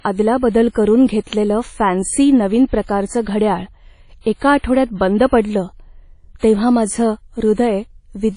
अदलाबदल करून घेतलेलं फॅन्सी नवीन प्रकारचं घडयाळ एका आठवड्यात बंद पडलं तेव्हा माझं हृदय